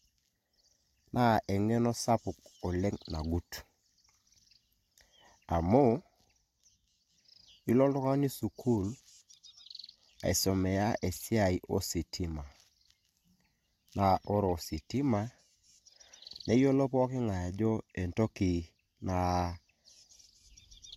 naa eng'eno sapuk nagut amu ilo oltung'ani sukul aisomeya esiai ositima naa ore ositima neyiolo poking'ae ajo entoki naa